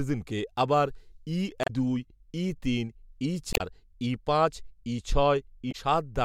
রিজনকে আবার ঈ দুই, ঈ তিন, ঈ ঈ পাঁচ, ঈ ছয়, সাত